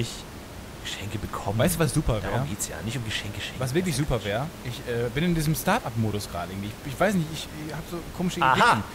Geschenke bekommen. Weißt du, was super wäre? Darum geht's ja, nicht um Geschenke schenken. Was wirklich super wäre, ich äh, bin in diesem Startup-Modus gerade irgendwie. Ich, ich, weiß nicht, ich, ich habe so komische Aha. Ideen.